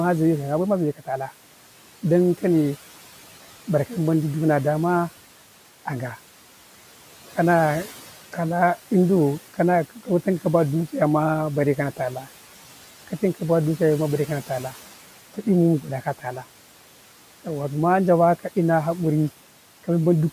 ma zawe kam gabay, ma zaway ka tala, dan ka ne, bar kanau duk mendi duk na dama an gaa, kana tala, in doo kana kawatan kaba dukiya maa, bareka na tala, katan ka ba dukiya bay ma, bare ka na tala, toh i'men ma goda ka a tala yauwa du maa jawaka inaa hakuri, ka men men giɗ